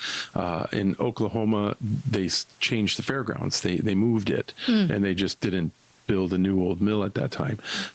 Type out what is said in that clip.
Uh, in Oklahoma, they changed the fairgrounds, they, they moved it, mm. and they just didn't build a new old mill at that time.